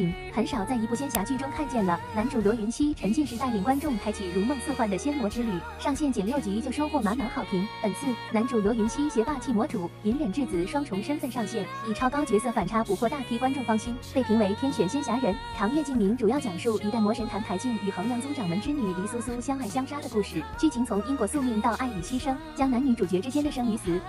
景很少在一部仙侠剧中看见了。男主罗云熙沉浸式带领观众开启如梦似幻的仙魔之旅。上线仅六集就收获满满好评。本次男主罗云熙携霸气魔主、隐忍智子双重身份上线，以超高角色反差捕获大批观众芳心，被评为天选仙侠人。《长月烬明》主要讲述一代魔神澹台烬与衡阳宗掌门之女黎苏苏相。相爱相杀的故事，剧情从因果宿命到爱与牺牲，将男女主角之间的生与死、